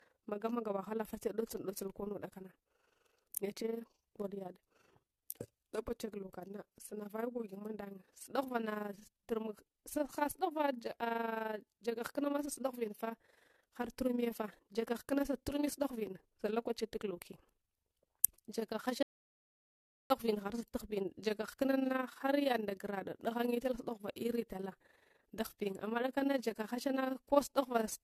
Magamagi wahalafa sedolsun dotsul konnu kugakana niche koryada lokachiya gulukadana sanavaye moguyun mandangye sudaghuv ana durmuk sahaha sudoghv jakhulcunama sasudaghuvin fah harturyumiye fa jaka huksuna saturmi sudaghuvin salokachiya tagulukyun jaks hukuna saturmi sudaghuvin salokachiya tagulukyun jaka hashanama sudaghuvin harsatahubin jaka hukunana haryad ndagurad d’ahagyetal sudaghuva intalada ghubinamma dakanana jakashahans ko sudaghuva sud